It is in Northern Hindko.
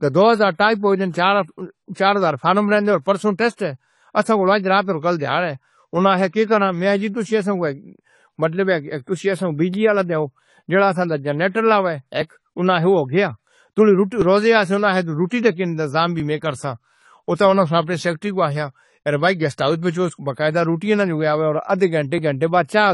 تو دو ہزار ٹائپ ہو چار چار ہزار فارم رہنے اور پرسوں ٹیسٹ ہے۔ اب ہم کو کل دہاڑا ہے۔ اُنہوں نے کام میں جی تو ایسا مطلب ہے۔ تُجھے ایسا بجلی والا جنریٹر لگائے۔ ایک اُنہوں نے ہو گیا۔ تو روٹی روز اونہ ہے تو روٹی کے انتظام بھی میں کر سکتا ہوں۔ اپنے سیکرٹری کو ایسا گیسٹ ہاؤس میں باقاعدہ روٹی لینے آؤ اور آدھے گھنٹے گھنٹے بعد چائے